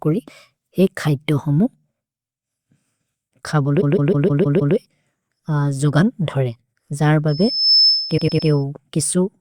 कोरि, ही खै तेओ होमु खबोले जुगन् धरे। जार् बबे तेओ किशु